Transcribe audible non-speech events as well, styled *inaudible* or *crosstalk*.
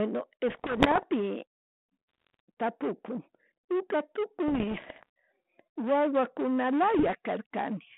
*hesitation* escuelapi tapukun ñuka tukuy *noise* wawakunalaya karkani